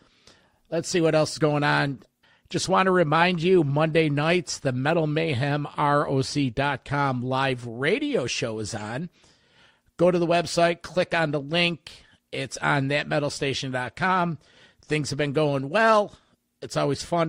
Let's see what else is going on. Just want to remind you Monday nights, the Metal Mayhem ROC.com live radio show is on. Go to the website, click on the link. It's on thatmetalstation.com. Things have been going well. It's always fun